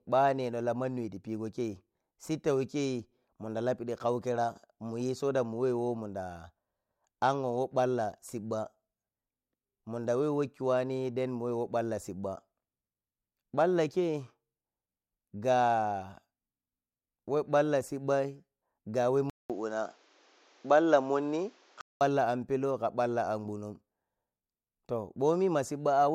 ɓane no la manni whei tipidigo kei sittau kei munda lapidi kaukira munyi so dat mun whe who munda anyhi who ɓalla siɓɓa muda whe wokiwani then munɗa whe who balla siɓɓa balla kei ga whe ɓalla siɓɓai ga whe munguɗɗina balla monni ka ɓalla an pelou ka balla an gunum toh mɓomi ma siɓɓa a